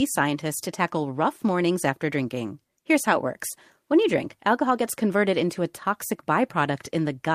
scientists to tackle rough mornings after drinking. Here's how it works when you drink, alcohol gets converted into a toxic byproduct in the gut.